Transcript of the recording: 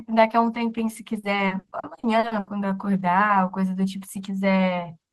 daqui a um tempinho, se quiser, amanhã, quando eu acordar, ou coisa do tipo, se quiser